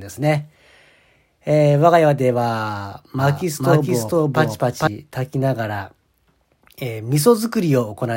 ですね。えー、我が家では薪ストーブをパチパチ炊きながら、えー、味噌作りを行っ